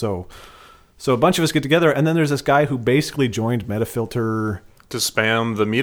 So, so a bunch of us get together. And then there's this guy who basically joined Metafilter to spam the meetup.